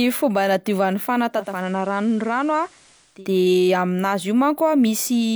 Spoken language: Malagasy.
fomba hanadiovan'ny fanatantavanana rano ny rano a: de aminazy io manko a misy